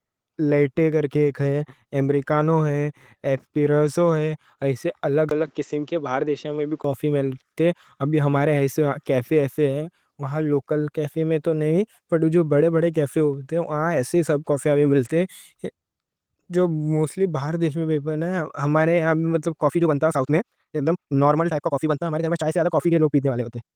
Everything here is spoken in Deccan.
لاٹے، ایمریکانو، ایسپریسو ایسے الگ الگ قسم کے کافی باہر دیشاں میں بھی ملتے ابھی ہمارے ایسے کیفے ایسے ہیں، وہاں لوکل کیفے میں تو نہیں پڑو، جو بڑے بڑے کیفے ہوتے ہیں، سب کافی آئے ملتے ہمارے ہاں بھی مطلب کافی جو بنتا، ساؤتھ میں ایبدَم نارمل ٹائپ کا کافی بنتا ہمارے گھر میں چائے سے زیادہ کافی کے لوگ پیتنے والے ہوتے ہیں